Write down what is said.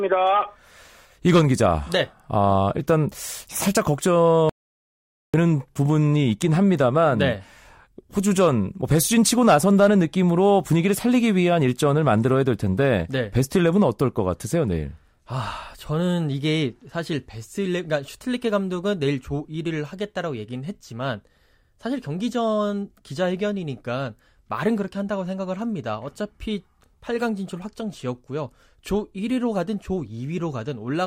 이건 기자. 네. 아, 일단 살짝 걱정이 되는 부분이 있긴 합니다만 네. 호주전 뭐 배수진 치고 나선다는 느낌으로 분위기를 살리기 위한 일전을 만들어야 될 텐데 네. 베스트 11은 어떨 것 같으세요, 내일? 아, 저는 이게 사실 베스트 11 그러니까 슈틸리케 감독은 내일 조 1위를 하겠다라고 얘기는 했지만 사실 경기 전 기자회견이니까 말은 그렇게 한다고 생각을 합니다. 어차피 8강 진출 확정 지었고요. 조 1위로 가든 조 2위로 가든 올라가는